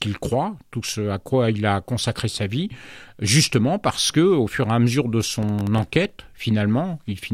qu'il croit, tout ce à quoi il a consacré sa vie, justement parce que au fur et à mesure de son enquête, finalement, il finit